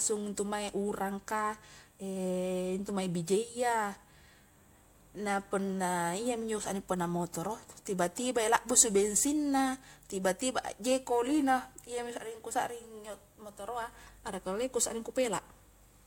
langsung intu mae urangkah, intu mai bijayya, nah punna iyami njo saning punna motoro tiba-tibai labbusu bensinna, tiba-tiba a jeko olina, iyami sarring kusarring njo motoroa ara kalea kusarring kupela.